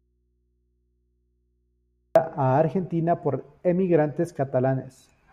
traída a Argentina por emigrantes catalanes.